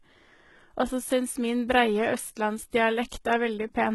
Og som syns min breie østlandsdialekt er veldig pen.